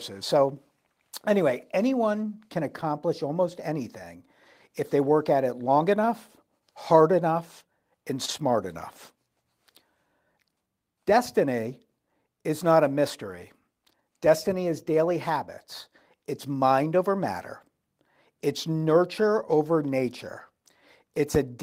sources. So, anyway, anyone can accomplish almost anything if they work at it long enough, hard enough, and smart enough. Destiny is not a mystery. Destiny is daily habits, it's mind over matter, it's nurture over nature. It's a